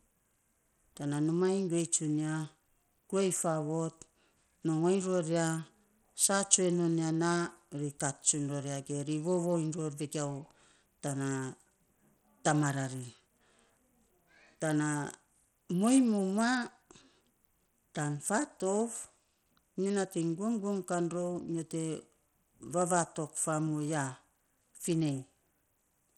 tana numaa iny guei tsunia. Guei faavot nongon ror ya, saa tsue non ya na, ri kats tsuiny ror ya ge ri vovou iny ror vegiau tana tamarari, tana muiny mumua tana fatouf. Nyo nating gumgum kan rou nyo te vavatok faamo ya, finei.